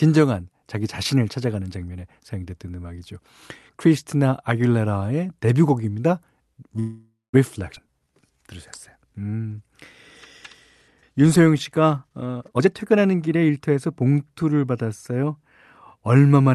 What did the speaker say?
진정한 자기 자신을 찾아가는 장면에 사용됐던 음악이죠. 크리스티나 아귤레라의 데뷔곡입니다. Reflection 들으셨어요. 음. 윤소영 씨가 어, 어제 퇴근하는 길에 일터에서 봉투를 받았어요. 얼마